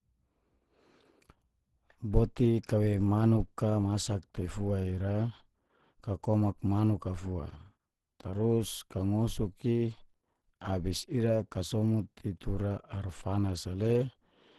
Boti kaawei manuk a masak tei fua ira, kakomak manuk fua. Tarus ka ngosok i abis ira kasomut i tura ar fanas le